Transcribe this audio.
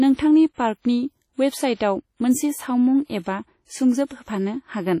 नोंथांनि पार्कनि वेबसाइटआव मोनसे सावमुं एबा सुंजोब होफानो हागोन।